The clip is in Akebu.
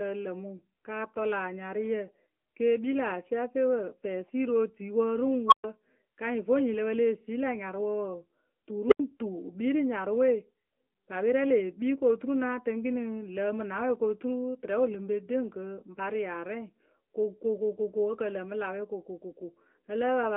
ǝ lǝ mɨ ŋwǝ ka tɔ lä anyarɨyǝ ke kpii lä fiasepǝ fɛɛsiiri otui wǝ rǝ ŋ ka nyɩŋ vo nyi lǝ pǝ leh fii lâ nyarʊwǝ wǝǝ tu ru ŋ tu wǝ kpii rǝ nyarʊwe paape rɛ lee kpi kɨ oturu ŋ náa tɛŋ ǝkǝnǝŋ ŋ lǝǝmǝ na wɛ ko turu tɨrɛ wǝ lǝŋ pe de ŋwǝ kɨ ŋ pa ria rɛ kokokoko ǝ kǝ lǝmǝ lâ wɛ kokokoko ǝ lǝ́ǝ cpǝ a pa